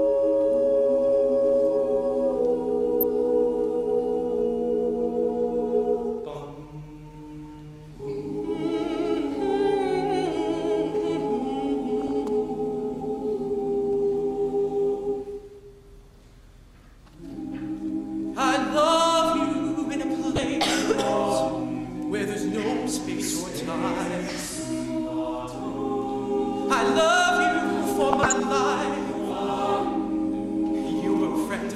where there's no space or time. I love you for my life.